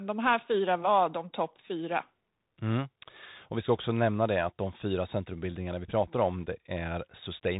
de här fyra var de topp fyra. Mm. Och vi ska också nämna det att de fyra centrumbildningarna vi pratar om det är Sustainable